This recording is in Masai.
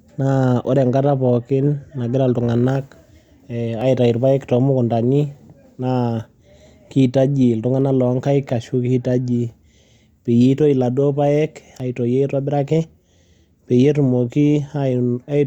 naa wore enkata pookin nagira iltunganak eeh aitayu irpayiek toomukundani naa kiitaji iltunganak loo inkait ashu kiitaji peyie itoi iladuo payiek, aitoi aitobiraki peyie etumoki